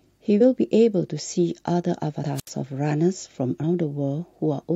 he will be able to see other avatars of runners from around the world who are